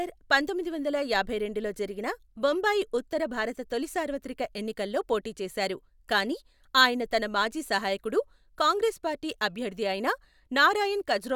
పందొమ్మిది వందల యాభైరెండులో జరిగిన బొంబాయి ఉత్తర భారత తొలి సార్వత్రిక ఎన్నికల్లో పోటీ చేశారు కానీ ఆయన తన మాజీ సహాయకుడు, కాంగ్రెస్ పార్టీ అభ్యర్థి అయిన నారాయణ్